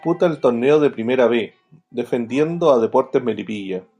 disputa el torneo de Primera B defendiendo a Deportes Melipilla.